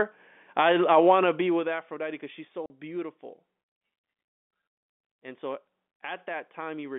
I, I want to be with Aphrodite because she's so beautiful. And so at that time, he